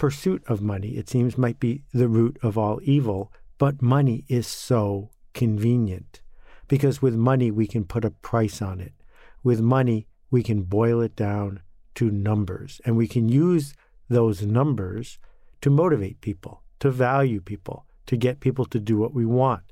pursuit of money, it seems, might be the root of all evil, but money is so convenient because with money we can put a price on it. With money, we can boil it down to numbers and we can use those numbers to motivate people, to value people, to get people to do what we want,